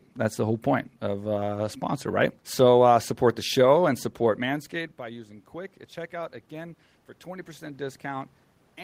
That's the whole point of uh, a sponsor, right? So uh, support the show and support Manscaped by using Quick at checkout again for 20% discount and